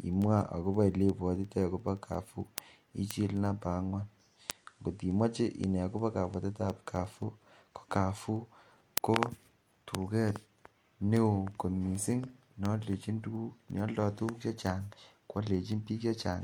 imwaa akobo elebuatitai akobo kaafo ichil numbait ang'uan atimoche inai akobo kabuatetab kaafo ichil nambait ko tuket neoogot missing nealdo tuguk chechang koaldechin bik chechang